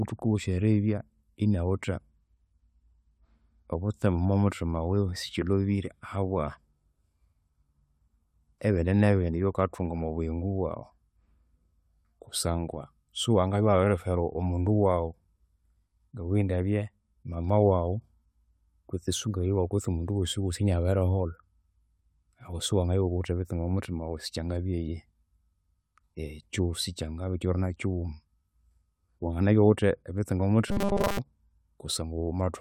obuthuku byosi eribya inawithe obutseme omwamuthima wiwe. Sikyilhobire ahabwa ebindinebindi ebyaghukathunga omwabuyingo bwaghu kusangwa siwangabya iwabiriferwa omundu waghu, ngabughe indi abye mama waghu kwitsi sungali waghu kwitsi omundu ghosighosi inyabiriholha. Ahu siwangabya ighuwithe obutseme omwamuthima waghu sikyangabya eyihi, ekyo sikyangabya kyiro nakyighuma. Wanginabya ighuwithe ebitsange omwamuthima waghu kusangwa wamathunga